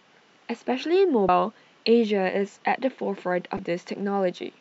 especially in mobile Asia is at the forefront of this technology